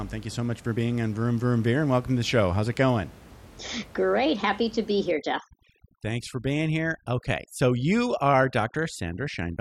Thank you so much for being on Vroom Vroom Vroom and welcome to the show. How's it going? Great. Happy to be here, Jeff. Thanks for being here. Okay, so you are Dr. Sandra Scheinbaum,